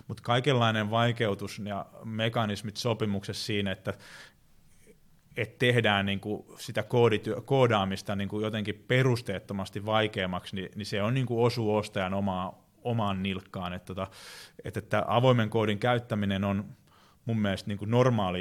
mut kaikenlainen vaikeutus ja mekanismit sopimuksessa siinä, että et tehdään niin kuin sitä koodityö, koodaamista niin kuin jotenkin perusteettomasti vaikeammaksi, niin, niin se on niin kuin osu ostajan omaa, omaan nilkkaan. Että, tota, että, että avoimen koodin käyttäminen on mun mielestä niin kuin normaali